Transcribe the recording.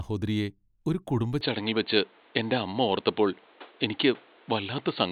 സഹോദരിയെ ഒരു കുടുംബ ചടങ്ങിൽ വച്ച് എന്റെ അമ്മ ഓർത്തപ്പോൾ എനിക്ക് വല്ലാത്ത